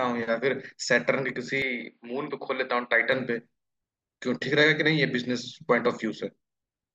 हूँ या फिर सैटर्न के किसी मून पे खोल लेता हूँ टाइटन पे क्यों ठीक रहेगा कि नहीं ये बिजनेस पॉइंट ऑफ व्यू से